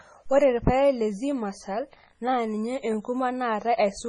ore irpaek Le( Zea masL) naa ninye enkurma naatae aisul